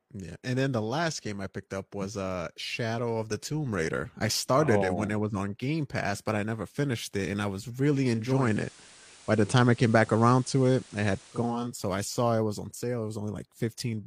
Yeah. And then the last game I picked up was uh Shadow of the Tomb Raider. I started oh. it when it oh. was on Game Pass, but I never finished it and I was really enjoying it. By the time I came back around to it, it had gone. So I saw it was on sale. It was only like 15